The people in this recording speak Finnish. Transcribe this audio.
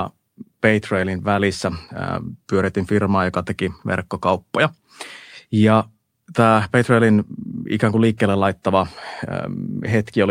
Paytrailin välissä pyöritin firmaa, joka teki verkkokauppoja. Ja tämä Paytrailin ikään kuin liikkeelle laittava hetki oli